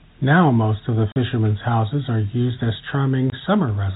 Now most of the fishermen's houses are used as charming summer